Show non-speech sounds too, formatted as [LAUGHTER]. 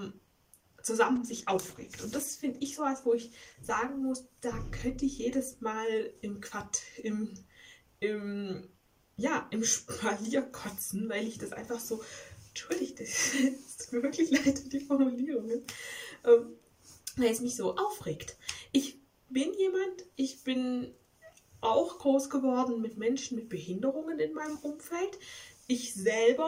zusammen sich aufregt. Und das finde ich so was, wo ich sagen muss, da könnte ich jedes Mal im Quad, im, im, ja, im Spalier kotzen, weil ich das einfach so, entschuldigt, es [LAUGHS] tut mir wirklich leid die Formulierungen, ne? ähm, weil es mich so aufregt. Ich bin jemand, ich bin auch groß geworden mit Menschen mit Behinderungen in meinem Umfeld. Ich selber